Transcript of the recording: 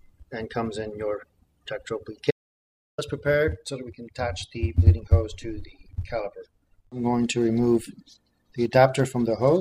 and comes in your Tektro bleed kit. let's prepare so that we can attach the bleeding hose to the caliper. I'm going to remove the adapter from the hose